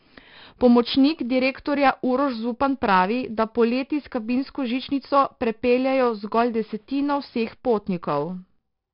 Pomočnik direktorja Uroš Zupan pravi, da poleti s kabinsko žičnico prepeljejo zgolj desetino vseh potnikov.